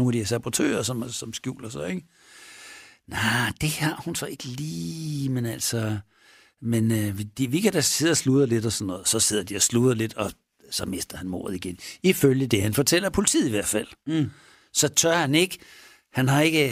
nogle af de her sabotører, som, som skjuler sig, ikke? Nej, det har hun så ikke lige, men altså... Men øh, de, vi kan da sidde og sludre lidt og sådan noget. Så sidder de og sludrer lidt, og så mister han mordet igen. Ifølge det, han fortæller politiet i hvert fald. Mm. Så tør han ikke. Han har ikke...